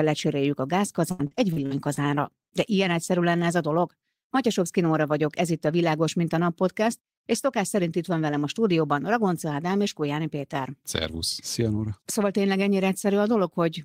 lecseréljük a gázkazánt egy villanykazánra. De ilyen egyszerű lenne ez a dolog? Matyasovszki Nóra vagyok, ez itt a Világos Mint a Nap podcast, és szokás szerint itt van velem a stúdióban Ragonca Ádám és Kujáni Péter. Szervusz. Szia, Nora. Szóval tényleg ennyire egyszerű a dolog, hogy